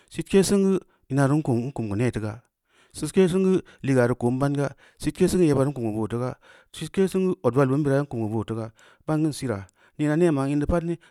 sitke sen ga inəa ən ko’o ru’u kum kə né ti gaa sitke sen gə ləga’a rə ko’o an ba’an ga’a sitke sen gə yeba’a ra an kum ka bo’o rə ta ga’a sitke sen gə ot wə bəm birian an kum ko’o bo’o tə ga’a ba’an kan sora’a ina’a ne ma’an an də pa’at ni